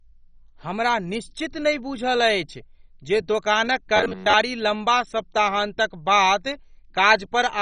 हमरा निश्चित नहि बूझल अछि जे दोकानक कर्मचारी लम्बा सप्ताहान्तक बाद काजपर